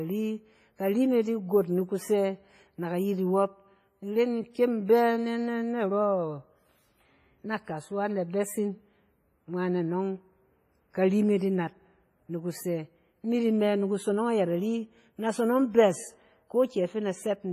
ari. Kari me di got ni kusɛ na kuyit iwↄp. in ren in kyem in bɛ nɛ-nɛ-narↄ na kasuwa in da bɛsin, ngma na nↄng, kari me di nat ni kusɛ. Imi di mɛ ni kusonong ayɛt ari. In da sonong bɛs ko kyɛ fin da tsɛt in